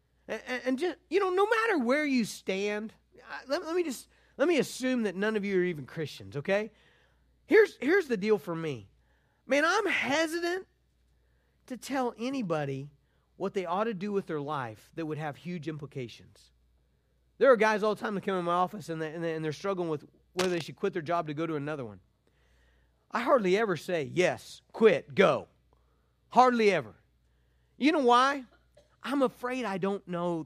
And, and, just, you know, no matter where you stand, let, let me just, let me assume that none of you are even Christians, okay? Here's, here's the deal for me. Man, I'm hesitant to tell anybody what they ought to do with their life that would have huge implications. There are guys all the time that come in my office and, they, and they're struggling with whether they should quit their job to go to another one. I hardly ever say, yes, quit, go. Hardly ever. You know why? I'm afraid I don't know